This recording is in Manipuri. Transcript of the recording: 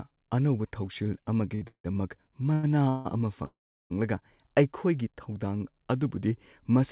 ꯑꯅꯧꯕ ꯊꯧꯁꯤꯜ ꯑꯃꯒꯤꯗꯃꯛ ꯃꯅꯥ ꯑꯃ ꯐꯪꯂꯒ ꯑꯩꯈꯣꯏꯒꯤ ꯊꯧꯗꯥꯡ ꯑꯗꯨꯕꯨꯗꯤ